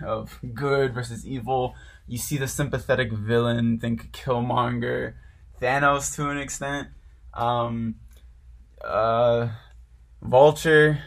of good versus evil. You see the sympathetic villain, think Killmonger, Thanos to an extent, um, uh, Vulture.